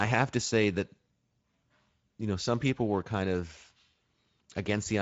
i have to say that you know some people were kind of against the